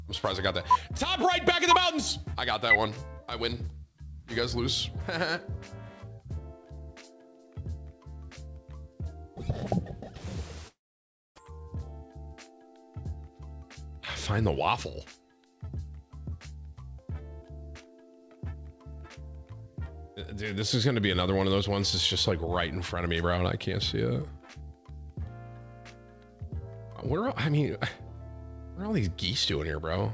I'm surprised I got that. Top right, back in the mountains. I got that one. I win. You guys lose. find the waffle. Uh, dude, this is going to be another one of those ones that's just like right in front of me, bro, and I can't see it. Uh, what are, I mean, what are all these geese doing here, bro?